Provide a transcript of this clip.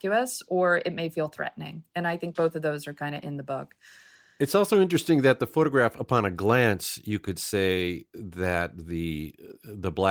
innocuous or it may feel threatening and i think both of those are kind of in the book it's also interesting that the photograph upon a glance you could say that the the black